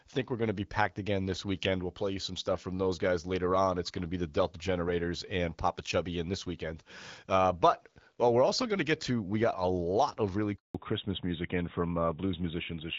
think we're going to be packed again this weekend. We'll play you some stuff from those guys later on. It's going to be the Delta Generators and Popa Chubby in this weekend, uh, but. Well, we're also going to get to, we got a lot of really Christmas music in from uh, blues musicians this